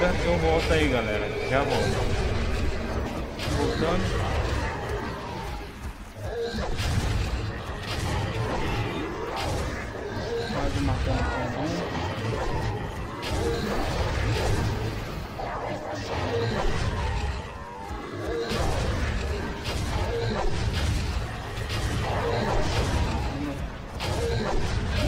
eu volto aí, galera. Já volto. Voltando.